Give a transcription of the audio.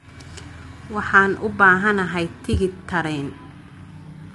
waxaan u baahanahay tigidh tareen